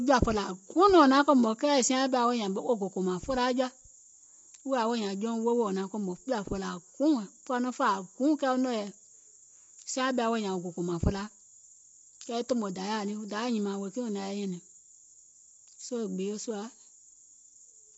jɔ̀ȧ fèlȧȧ guùŋ nɔŋ naŋ kòmò kɛɛ è siaŋ weè ɓɛɛ aŋ woò nyȧȧŋ wò gò kòmàŋ felaa, wèè aŋ woò nyȧȧŋ aŋ jɔùŋ wouwòù nɔŋ wò naŋ kòmò, jɔ̀ȧ fèlȧȧ guùŋ, kuwa nɔŋ fȧȧ guùŋ kɛɛ wo nɔ̀ŋ yɛi, siaŋ weè ɓɛɛ nyȧȧŋ wo gò kòmȧŋ felaa, kɛɛ tòmò dayȧa lii wo dayȧ nyìmȧŋ kɛ̀ wèè kiìŋ wò naŋ yɛi nyɛ̀nɛ̀ŋ, soo e gbio sùȧ